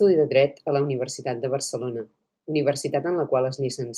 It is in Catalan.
estudiar Dret a la Universitat de Barcelona, universitat en la qual es llicencià.